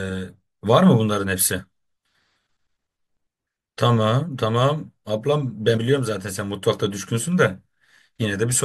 var mı bunların hepsi? Tamam, tamam. Ablam ben biliyorum zaten sen mutfakta düşkünsün de. Yine de bir